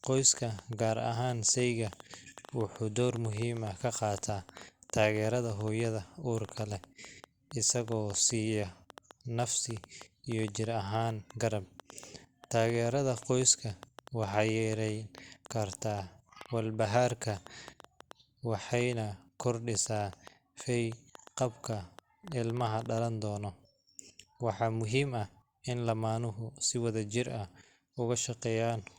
qoyska wuxuu door muhiim ka qaata asago siiya garab, tagerada qoyska waxaay yareen kartaa walwalka, waxaa muhiim ah in lamanuhu si wadajir ah ugu shaqeeyan,